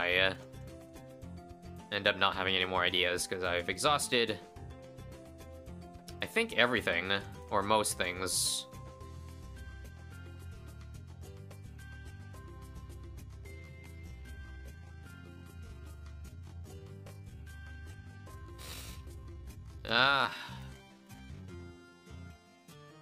I uh, end up not having any more ideas, because I've exhausted think everything, or most things. Ah.